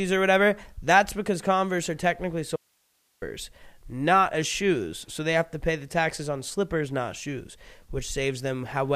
or whatever. That's because Converse are technically sold slippers not as shoes. So they have to pay the taxes on slippers, not shoes, which saves them